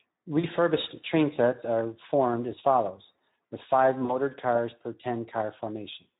Refurbished trainsets are formed as follows, with five motored cars per ten-car formation.